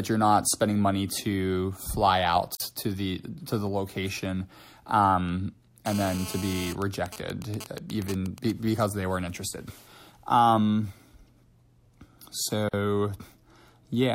that you're not spending money to fly out to the to the location. Um, and then to be rejected, even be, because they weren't interested. Um, so,